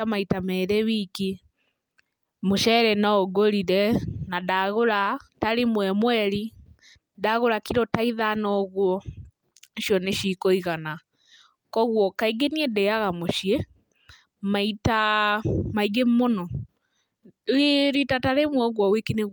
maita merĩ wiki. Mucere no ngũrire na ndagũra ta rĩmwe mweri, ndagũra kiro ta ithano ũguo, icio ni cikũigana. Koguo kaingĩ niĩ ndĩaga mũciĩ maita maingĩ mũno, rita ta rĩmwe uguo wiki